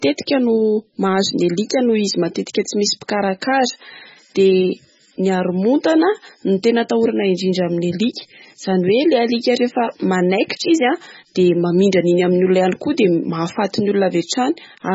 matetika no mahazo ny alika noho izy matetika tsy misy mpikarakara. De ny haromontana no tena ataorana indrindra amin'ny alika zany hoe ilay alika refa manaikitra izy a de mamindra an'iny ami'ny olona ihany koa de mahafaty ny olona avy hatrany